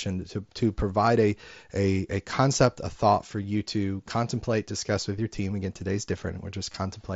to, to provide a, a a concept a thought for you to contemplate discuss with your team again today's different we're just contemplating